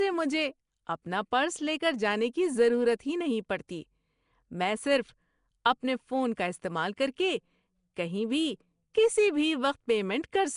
سے مجھے اپنا پرس لے کر جانے کی ضرورت ہی نہیں پڑتی۔ میں صرف اپنے فون کا استعمال کر کے کہیں بھی کسی بھی وقت پیمنٹ کر